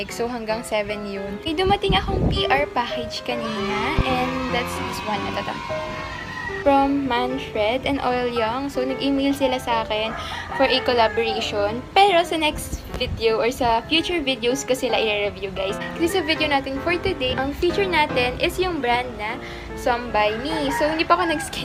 so hanggang 7 yun. May dumating akong PR package kanina and that's this one. Atata from Manfred and Oil Young. So, nag-email sila sa akin for a collaboration. Pero sa next video or sa future videos ko sila i-review guys. Kasi sa video natin for today, ang feature natin is yung brand na Some By Me. So hindi pa ako